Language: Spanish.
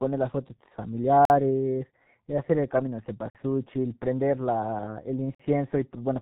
poner las fotos de tus familiares, eh, hacer el camino de cempasúchil, prender la, el incienso y pues bueno,